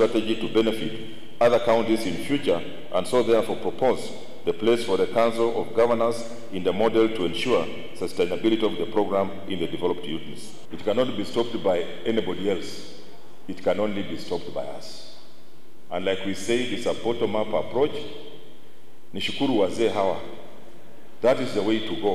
strategy to benefit other counties in future and so therefore propose the place for the Council of Governors in the model to ensure sustainability of the program in the developed units. It cannot be stopped by anybody else. It can only be stopped by us. And like we say, it's a bottom-up approach. Nishukuru wazee hawa. That is the way to